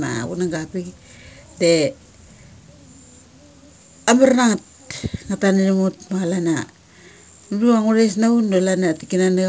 chunang ga avapik de amar na ngeth. Nga tatna thum ut ma chalan a ang ngu thais na ut da tha tik kana na